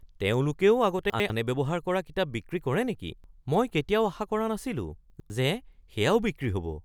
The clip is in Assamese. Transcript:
তেওঁলোকেও আগতে আনে ব্যৱহাৰ কৰা কিতাপ বিক্ৰী কৰে নেকি? মই কেতিয়াও আশা কৰা নাছিলো যে সেয়াও বিক্ৰী হ'ব।